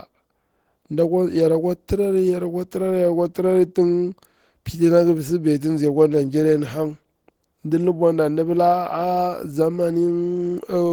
yara lkwa trili yara kwa trili tin pintina nan binzi akwa nigerini hang, ndi lubwa apa, nɗipila zamair